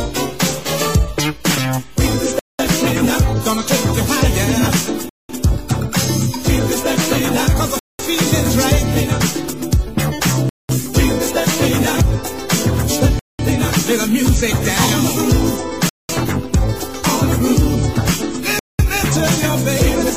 sit down. Let me tell you, baby,